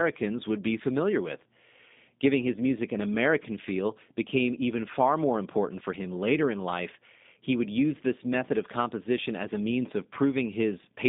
Americans would be familiar with. Giving his music an American feel became even far more important for him later in life. He would use this method of composition as a means of proving his